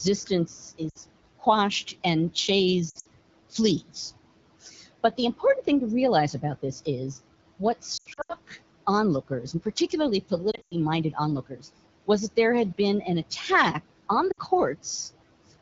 resistance is quashed, and Shays flees. But the important thing to realize about this is what struck onlookers, and particularly politically minded onlookers, was that there had been an attack on the courts,